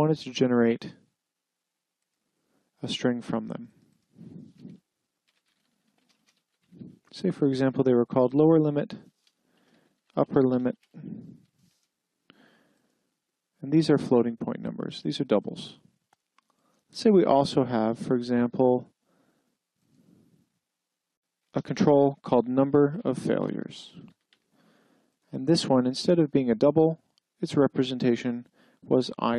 wanted to generate a string from them. Say, for example, they were called lower limit, upper limit, and these are floating point numbers. These are doubles. Let's say we also have, for example, a control called number of failures. And this one, instead of being a double, its representation was